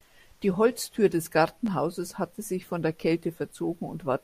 Die Holztür des Gartenhauses hatte sich von der Kälte verzogen und war